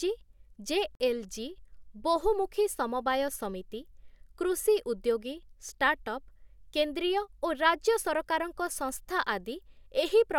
JLG, ବହୁମୁଖୀ ସମବାୟ ସମିତି, କୃଷି ଉଦ୍ୟୋଗୀ, ଷ୍ଟାର୍ଟଅପ୍, କେନ୍ଦ୍ରୀୟ ଓ ରାଜ୍ୟ ସରକାରଙ୍କ ସଂସ୍ଥା ଆଦି ଏହି